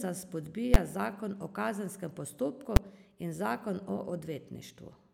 spodbija zakon o kazenskem postopku in zakon o odvetništvu.